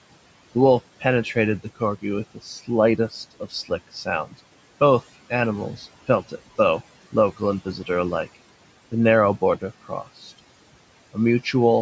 The wolf penetrated the corgi with the slightest of slick sounds. Both animals felt it, though, local and visitor alike. The narrow border crossed. A mutual